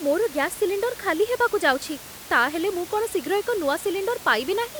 ମୋର gas cylinder ଖାଲି ହେବାକୁ ଯାଉଛି। ତା'ହେଲେ ମୁଁ କ'ଣ ଶୀଘ୍ର ଏକ ନୂଆ ସିଲିଣ୍ଡର୍ ପାଇବି ନାହିଁ